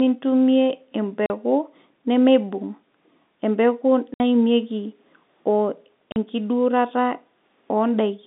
nintumia embeku nemeibung, embeku naimieki, oo enkidurata oo ndaiki